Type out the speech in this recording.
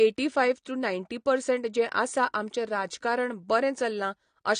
eighty-five to ninety percent जें आसा आमचें राजकारण बरें चल्ला अशें